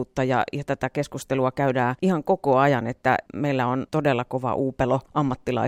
ja, ja tätä keskustelua käydään ihan koko ajan, että meillä on todella kova uupelo ammattilaisista